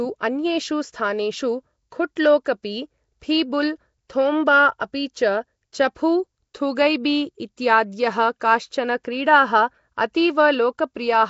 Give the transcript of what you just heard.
अन्येषु स्थानेषु खुट्लोकपी, फिबुल थोम्बा अपि च चफू थुगैबी इत्याद्यः काश्चन क्रीडाः अतीव लोकप्रियाः